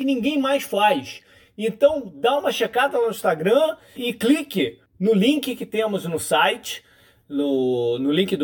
ninguém mais faz. Então dá uma checada lá no Instagram e clique no link que temos no site no, no link do